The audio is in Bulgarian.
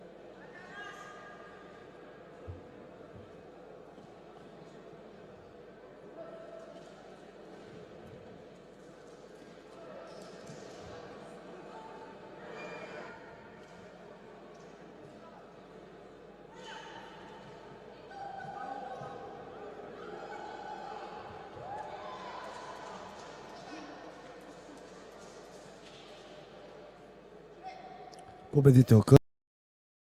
победителка